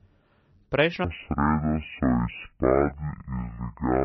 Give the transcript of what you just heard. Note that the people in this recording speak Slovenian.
Prejšnjo sredo so izpadli iz